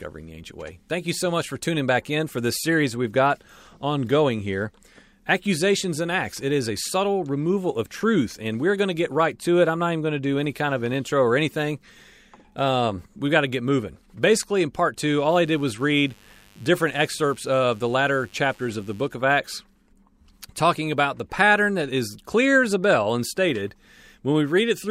the ancient way. Thank you so much for tuning back in for this series we've got ongoing here. Accusations and Acts. It is a subtle removal of truth, and we're going to get right to it. I'm not even going to do any kind of an intro or anything. Um, we've got to get moving. Basically, in part two, all I did was read different excerpts of the latter chapters of the book of Acts, talking about the pattern that is clear as a bell and stated when we read it through